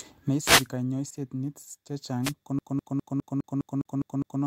Neisibu kanyoisetet nits chechang'